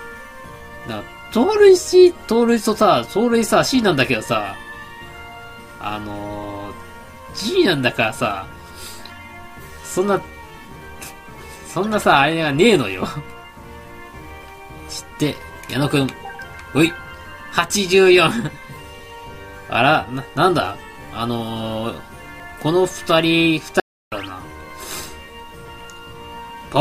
だ盗塁し、盗塁とさ、盗塁さ、C なんだけどさ、あのー、G なんだからさ、そんな、そんなさ、あれがねえのよ知って、矢野くん。おい、84あら、な、なんだあのー、この二人、二だな。パ